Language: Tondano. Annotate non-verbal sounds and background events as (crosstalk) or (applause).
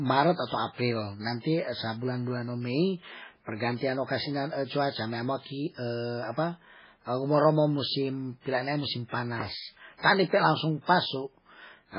maret atau april nanti sa bulan bulan mei pergantian oka sinan (hesitation) cuaca mea mo ki (hesitation) apa ge mo romo musim pilanea musim panas tanipe langsung pasu,